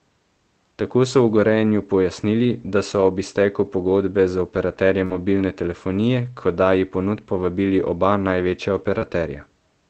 Tako so v Gorenju pojasnili, da so ob izteku pogodbe z operaterjem mobilne telefonije k oddaji ponudb povabili oba največja operaterja.